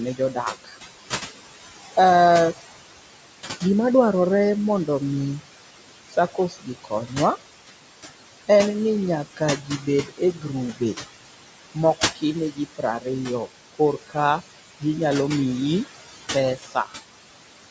ne jodak. Gima dwarore mondo omi sakos gi konywa en ni nyaka ji bed e grube mok tin ne ji prariyo korka ginyalo miyi pesa.